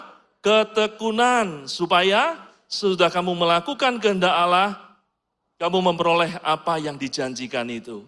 Ketekunan, supaya sudah kamu melakukan kehendak Allah, kamu memperoleh apa yang dijanjikan itu.